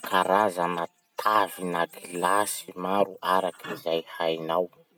karazana tavina glasy maro araky ny zay hainao.